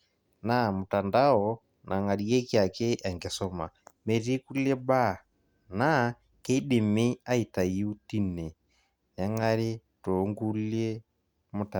naa mtandao nang'arieki ake enkisuma metii kulie baa, naa keidimi aitayu tine, neng'ari tookulie